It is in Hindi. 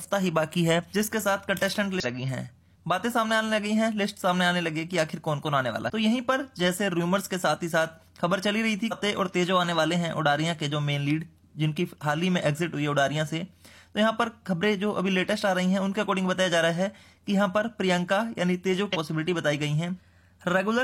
हफ्ता ही बाकी है जिसके साथ कंटेस्टेंट लिस्ट लगी हैं बातें सामने आने लगी हैं लिस्ट सामने आने लगी कि आखिर कौन कौन आने वाला तो यहीं पर जैसे रूमर्स के साथ ही साथ खबर चली रही थी फतेह और तेजो आने वाले हैं उडारियाँ के जो मेन लीड जिनकी हाल ही में एग्जिट हुई उडारियाँ से तो यहाँ पर खबरें जो अभी लेटेस्ट आ रही हैं उनके अकॉर्डिंग बताया जा रहा है कि यहाँ पर प्रियंका यानी तेजो पॉसिबिलिटी बताई गई हैं रेगुलर